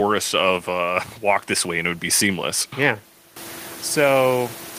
chorus of uh, "Walk This Way" and it would be seamless. Yeah. So